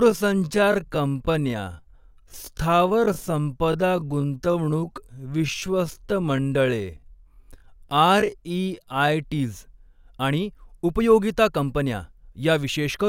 दूरसंचार कंपन्या, स्थावर संपदा गुंतवणूक विश्वस्त मंडळे आरईआयटीज् आणि उपयोगिता कंपन्या या विशेष